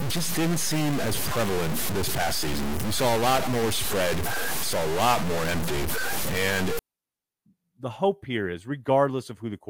just didn't seem as prevalent this past season. You saw a lot more spread, saw a lot more empty. And the hope here is, regardless of who the